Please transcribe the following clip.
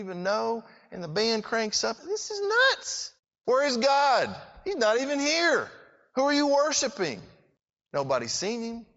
even know, and the band cranks up? This is nuts. Where is God? He's not even here. Who are you worshiping? Nobody's seen him.